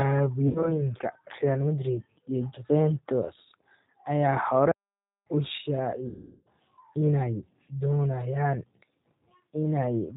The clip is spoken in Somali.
"Klabuoyinka Real Madrid iyo Juventus ayaa hore u shaaciyay inay doonayaan inay